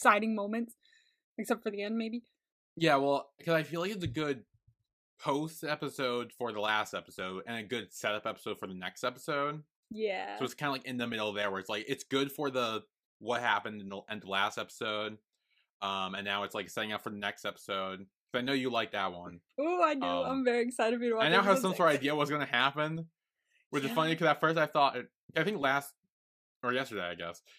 exciting moments, except for the end maybe. Yeah, well, because I feel like it's a good post episode for the last episode and a good setup episode for the next episode. Yeah. So it's kind of like in the middle there, where it's like it's good for the what happened in the end of last episode, um, and now it's like setting up for the next episode. I know you like that one. Oh, I do. Um, I'm very excited to watch. I now have some sort of idea what's going to happen, which yeah. is funny because at first I thought, I think last or yesterday, I guess